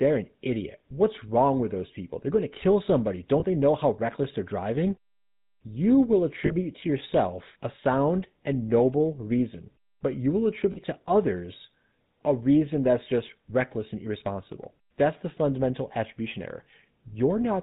they're an idiot. What's wrong with those people? They're going to kill somebody. Don't they know how reckless they're driving? You will attribute to yourself a sound and noble reason, but you will attribute to others a reason that's just reckless and irresponsible. That's the fundamental attribution error. You're not